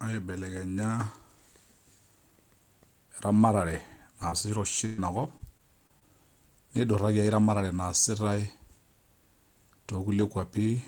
aibelekenya eramatare naasita oshi tinakop, nidurraki ai ramatare naasitai tokulie kwapi